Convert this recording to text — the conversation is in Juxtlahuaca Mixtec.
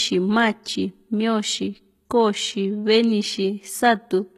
matyi, mioxi, koxi, venixi, satu,